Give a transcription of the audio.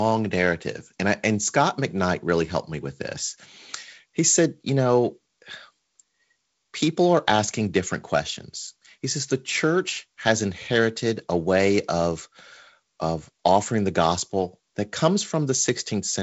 narrative. And I and Scot McKnight really helped me with this. He said, you know, people are asking different questions. He says the church has inherited a way of of offering the gospel that comes from the 16th